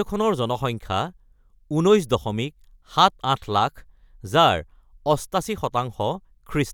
ৰাজ্যখনৰ জনসংখ্যা ১৯.৭৮ লাখ, যাৰ ৮৮%